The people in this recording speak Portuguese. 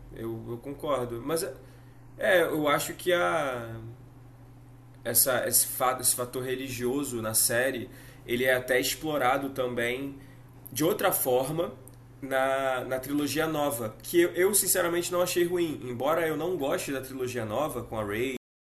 Eu, eu concordo. Mas é, é, eu acho que a, essa, esse, fato, esse fator religioso na série ele é até explorado também de outra forma na, na trilogia nova, que eu, eu sinceramente não achei ruim. Embora eu não goste da trilogia nova com a Rey